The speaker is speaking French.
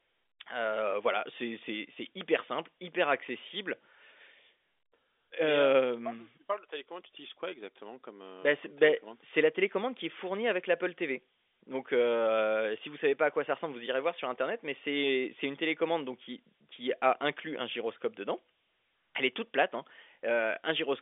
voilà, c'est hyper simple, hyper accessible. tu parles de télécommande, tu utilises quoi exactement comme bah, bah, C'est la télécommande qui est fournie avec l'Apple TV. Donc, euh, si vous savez pas à quoi ça ressemble, vous irez voir sur internet. Mais c'est une télécommande donc qui, qui a inclus un gyroscope dedans. Elle est toute plate. Hein. Euh, un gyroscope,